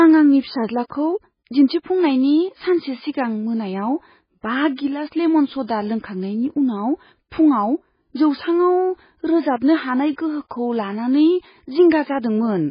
आं आंनि फिसाज्लाखौ दिन्थिफुंनायनि सानसे सिगां मोनायाव बा गिलास लेमन स'डा लोंखांनायनि उनाव फुंआव जौसाङाव रोजाबनो हानाय गोहोखौ लानानै जिंगा जादोंमोन।